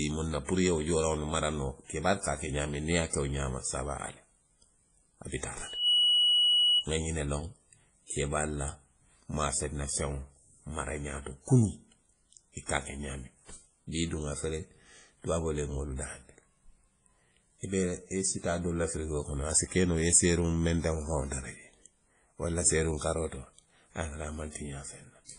dii muŋ na puru i ye wo jooraŋolu mara noo keebaalu ka a ke ňaamiŋ, niŋ i ye a ke wo ňaama sa waa alee, a beteyaata le. Nŋa ňiŋ ne loŋ keebaalu la maafeŋ na feŋolu maraňaa to, kunuŋ, i ka a ke ňaamiŋ. bii duŋ a fele. tubaaboolu ye moolu dahaandi le. I be, i si taa doolu la firigoo kono, i si ke noo i ye seruŋ menteŋo faŋo tara jee, walla seruŋ karootoo wo tara a maŋ tiňaa feŋ na.